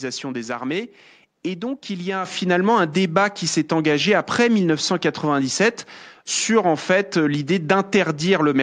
des armées. Et donc, il y a finalement un débat qui s'est engagé après 1997 sur, en fait, l'idée d'interdire le